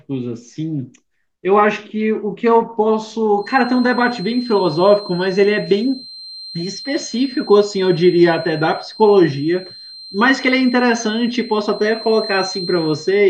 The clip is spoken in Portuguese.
assim, Eu acho que o que eu posso. Cara, tem um debate bem filosófico, mas ele é bem específico, assim, eu diria, até da psicologia, mas que ele é interessante, posso até colocar assim para você